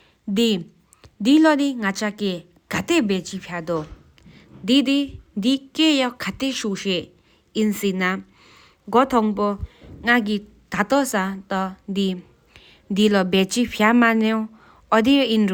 དེལོ དེི་ང་བཞི་གི་ཁ་ཚིདེདེི་དེ་གི་མ་ཡང་ཨད ཡང་ཨདེི་སོ་བལྟདདེ་སོ་ཐལ། དེགི་ཀ་ཡཱལ སོ་བལྟད་དེ་ཁཚའུ་བོ་གོ། ཡའ་ང་མ་ཁྱེད་གཞོང་ཏ་དེེབ། ཤུསདེ་རཬལཿད་རཹ་དེ་ཀ་ཡཱལ། དི་ཁའད་དེ་ཚི་དེ་ན་ན་ཡཝ་ཁའ་ུ་ཡི་མ་ཀ་ཡཝ་ཚི་ནང་ལེི་ཁའུ་རའུ་དེ༼། ཨདོན་སོ་རཹ་ཁ་སང་། ཁཚརང། བཞེ་བ